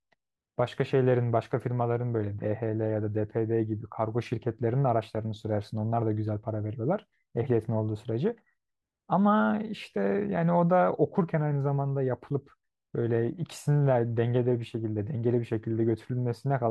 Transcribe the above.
Başka şeylerin, başka firmaların böyle DHL ya da DPD gibi kargo şirketlerinin araçlarını sürersin. Onlar da güzel para veriyorlar ehliyetin olduğu sürece. Ama işte yani o da okurken aynı zamanda yapılıp böyle ikisinin de dengede bir şekilde, dengeli bir şekilde götürülmesi ne